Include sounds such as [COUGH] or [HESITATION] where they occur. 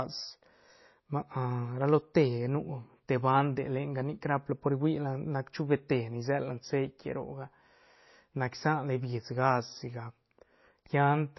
[HESITATION] ra lo te nu te band de lenga nic rap la por huila nac chubetene isela ceit roga nac isan la bis gas si gac llant